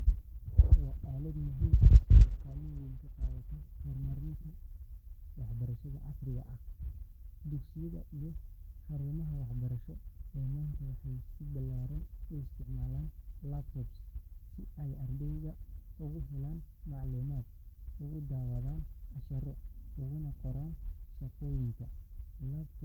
waa aalad muhiim ah oo kaalin weyn ka qaadata horumarinta waxbarashada casriga ah. Dugsiyada iyo xarumaha waxbarasho ee maanta waxay si ballaaran u isticmaalaan laptops si ay ardayda ugu helaan macluumaad, ugu daawadaan casharro, uguna qoraan shaqooyinka.